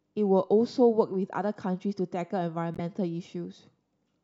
it will also work with other country to tackle environmental issues